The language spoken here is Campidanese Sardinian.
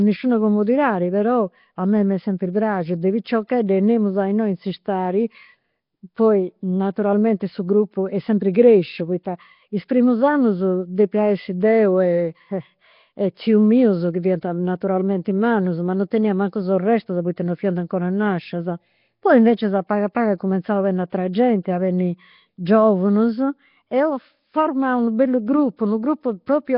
nisciuna comodidadi. Però sempri praxia, de piciochedda 'enimus a innoi in s'istadi, poi naturalmenti su gruppu est sempri, poita is primus annus depia essi deu e e tzius mius chi fiant naturalmenti mannus. Ma non tenia mancu sorrestas poita non fiant 'ncora nascias. Poi invecias a pagu a pagu at cumenzau a benniri ateras genti, a benniri giovunus. E eus formau u' bellu gruppu, unu gruppu propriu